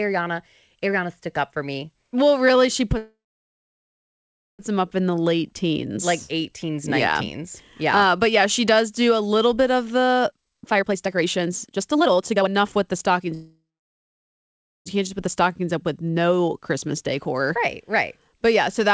Ariana, Ariana stuck up for me. Well, really, she puts them up in the late teens, like 18s, 19s. Yeah. yeah. Uh, but yeah, she does do a little bit of the fireplace decorations, just a little to go enough with the stockings. You can't just put the stockings up with no Christmas decor. Right, right. But yeah, so that